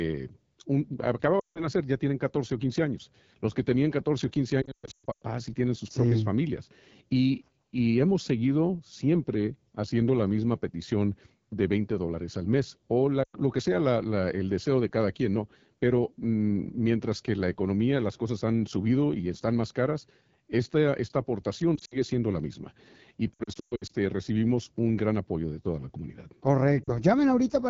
un, acababan nacer, ya tienen 14 o 15 años. Los que tenían 14 o 15 años ya son papás y tienen sus propias familias. Y, y, hemos seguido siempre haciendo la misma petición de 20 dólares al mes o lo que sea el deseo de cada quien, ¿no? Pero mm, mientras que la economía, las cosas han subido y están más caras, esta, esta aportación sigue siendo la misma. Y por eso este, recibimos un gran apoyo de toda la comunidad. Correcto. Llamen ahorita para